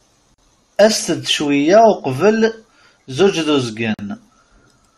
As-t-d cwiya uqbel zzuǧ d uzgen.